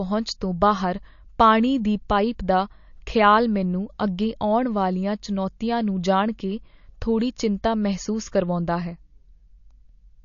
ਪਹੁੰਚ ਤੋਂ ਬਾਹਰ ਪਾਣੀ ਦੀ ਪਾਈਪ ਦਾ ਖਿਆਲ ਮੈਨੂੰ ਅੱਗੇ ਆਉਣ ਵਾਲੀਆਂ ਚੁਣੌਤੀਆਂ ਨੂੰ ਜਾਣ ਕੇ, ਥੋੜੀ ਚਿੰਤਾ ਮਹਿਸੂਸ ਕਰਵਾਉਂਦਾ ਹੈ।